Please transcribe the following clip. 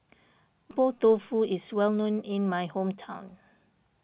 Mapo Tofu is well known in my hometown